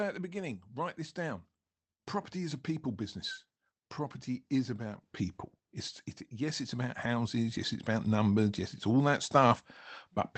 at the beginning, write this down. Property is a people business. Property is about people. It's, it, yes, it's about houses. Yes, it's about numbers. Yes, it's all that stuff, but